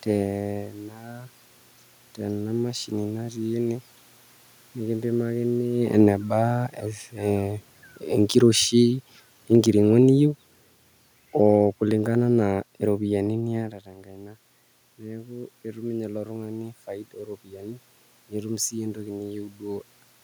tenamashini natii ene nikimpimakini enebaa enkiringo enkiroshi niyeu kulingana ana ropiyani niata tenkajna neaku ketuk ilotungani faida oropiyiani nitum iyie entoki niyeu